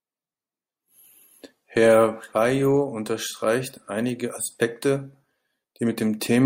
Herr Feio unterstreicht einige Aspekte, die mit dem Thema